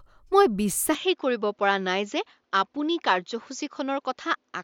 মই বিশ্বাসেই কৰিব পৰা নাই যে আপুনি কাৰ্যসূচীখনৰ কথা